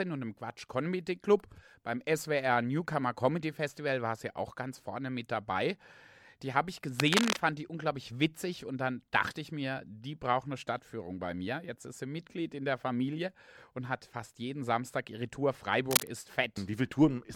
und im Quatsch Comedy Club. Beim SWR Newcomer Comedy Festival war sie auch ganz vorne mit dabei. Die habe ich gesehen, fand die unglaublich witzig und dann dachte ich mir, die braucht eine Stadtführung bei mir. Jetzt ist sie Mitglied in der Familie und hat fast jeden Samstag ihre Tour Freiburg ist fett. wie viele Touren ist